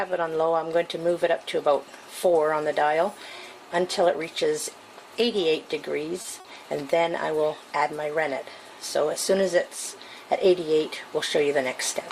have it on low. I'm going to move it up to about 4 on the dial until it reaches 88 degrees and then I will add my rennet. So as soon as it's at 88, we'll show you the next step.